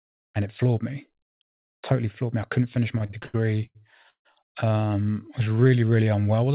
And it floored me, totally floored me. I couldn't finish my degree. Um, I was really, really unwell with